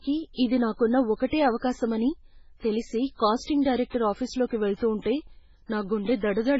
ఇది నాకున్న ఒకటే అవకాశమని తెలిసి క్యాస్టింగ్ డైరెక్టర్ ఆఫీసులోకి వెళ్తూంటే నా గుండె